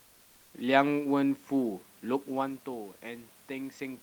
Liang Wenfu Loke Wan Tho and Tan Seng